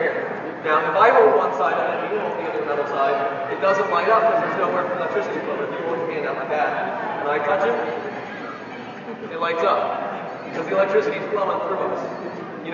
Now, if I hold one side of it, you hold the other metal side, it doesn't light up because there's nowhere for electricity flow. If you hold your hand out like that, and I touch it, it lights up because the electricity is flowing through us. You